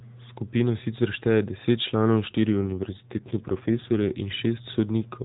Skupina sicer šteje deset članov, štiri univerzitetne profesorje in šest sodnikov.